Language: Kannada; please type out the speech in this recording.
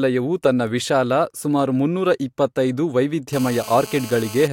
ತನ್ನ ವಿಶಾಲ, ಸುಮಾರು ಮುನ್ನೂರ ಇಪ್ಪತ್ತೈದು , ವೈವಿಧ್ಯಮಯ ಆರ್ಕಿಡ್ಗಳಿಗೆ